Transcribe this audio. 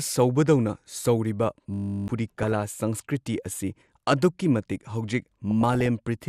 ꯁꯧꯕꯗꯧꯅ ꯁꯧꯔꯤꯕ ꯃꯅꯤꯄꯨꯔꯤ ꯀꯂꯥ ꯁꯪꯁꯀ꯭ꯔꯤꯇꯤ ꯑꯁꯤ ꯑꯗꯨꯛꯀꯤ ꯃꯇꯤꯛ ꯍꯧꯖꯤꯛ ꯃꯥꯂꯦꯝ